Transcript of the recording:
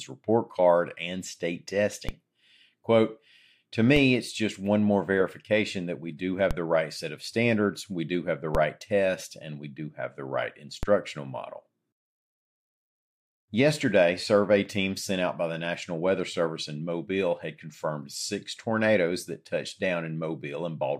report card and state testing. Quote, to me, it's just one more verification that we do have the right set of standards, we do have the right test, and we do have the right instructional model. Yesterday, survey teams sent out by the National Weather Service in Mobile had confirmed six tornadoes that touched down in Mobile and Baldwin